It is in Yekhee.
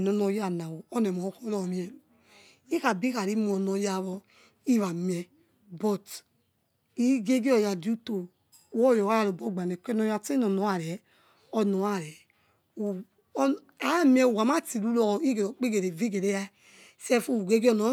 minionor yana o onemoh okho romero khari wonoyawo i ramie but igisi ya due to oyakha robogban eke nor oya ste nor ona arare ono rareh who or wramati ru ro igerokp igereda igere era selfu ono